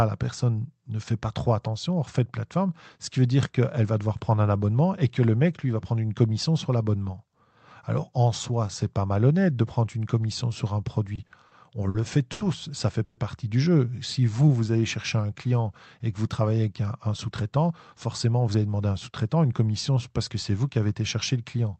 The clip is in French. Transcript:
la personne ne fait pas trop attention, on refait de plateforme, ce qui veut dire qu'elle va devoir prendre un abonnement et que le mec, lui, va prendre une commission sur l'abonnement. Alors en soi, c'est pas malhonnête de prendre une commission sur un produit. On le fait tous, ça fait partie du jeu. Si vous, vous allez chercher un client et que vous travaillez avec un, un sous-traitant, forcément, vous allez demander à un sous-traitant une commission parce que c'est vous qui avez été chercher le client.